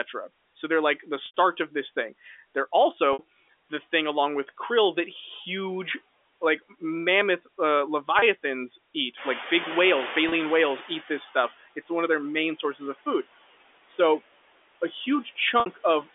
etc so they're like the start of this thing they're also the thing along with krill that huge like mammoth uh, leviathans eat like big whales baleen whales eat this stuff it's one of their main sources of food so a huge chunk of